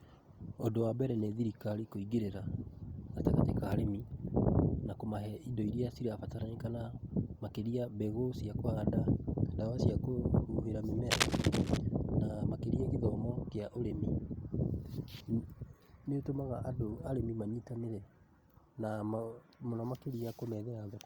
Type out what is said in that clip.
Ũndũ wa mbere nĩ thirikari kũingĩrĩra gatagatĩ ka arĩmi na kũmahe indo irĩa cirabataranĩka na makĩria mbegũ cia kũhanda, ndawa cia kũhuhĩra mĩmera na makĩrĩa gĩthomo kĩa ũrĩmi. Nĩ ũtũmaga arĩmi andũ manyitanĩre na mũno makĩria kũmethera thoko